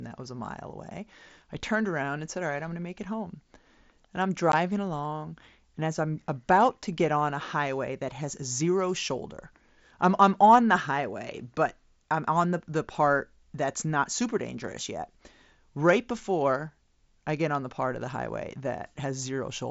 that was a mile away. I turned around and said, All right, I'm going to make it home. And I'm driving along, and as I'm about to get on a highway that has zero shoulder, I'm, I'm on the highway, but I'm on the, the part that's not super dangerous yet. Right before I get on the part of the highway that has zero